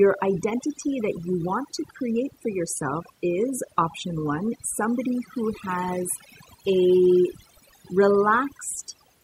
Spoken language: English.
your identity that you want to create for yourself is option one somebody who has a relaxed,